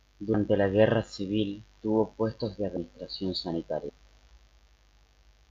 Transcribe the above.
Durante la Guerra Civil tuvo puestos de administración sanitaria.